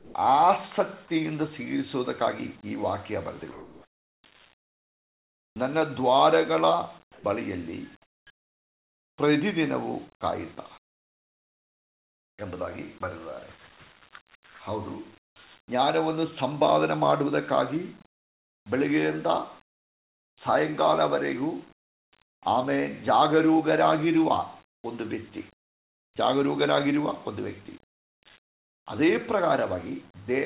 ಆಸಕ್ತಿಯಿಂದ ಸೀರಿಸುವುದಕ್ಕಾಗಿ ಈ ವಾಕ್ಯ ಬರೆದಿರುವುದು ನನ್ನ ದ್ವಾರಗಳ ಬಳಿಯಲ್ಲಿ ಪ್ರತಿದಿನವೂ ಕಾಯುತ್ತಾ ಎಂಬುದಾಗಿ ಬರೆದಿದ್ದಾರೆ ಹೌದು ಜ್ಞಾನವನ್ನು ಸಂಪಾದನೆ ಮಾಡುವುದಕ್ಕಾಗಿ ಬೆಳಗ್ಗೆಯಿಂದ ಸಾಯಂಕಾಲವರೆಗೂ ಆಮೇಲೆ ಜಾಗರೂಕರಾಗಿರುವ ಒಂದು ವ್ಯಕ್ತಿ ಜಾಗರೂಕರಾಗಿರುವ ಒಂದು ವ್ಯಕ್ತಿ ಅದೇ ಪ್ರಕಾರವಾಗಿ